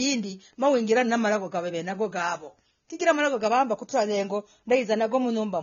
ugarindii naungirammalahgoo, gandii, chigirah marogowagambaah. kutrah heng'oo. ndaiza nagoo mnyumbah